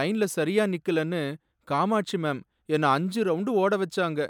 லைன்ல சரியா நிக்கலன்னு, காமாட்சி மேம் என்ன அஞ்சு ரவுண்டு ஓட வச்சாங்க.